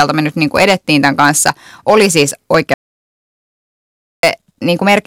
me nyt niin kuin edettiin tämän kanssa, oli siis oikeasti se niin kuin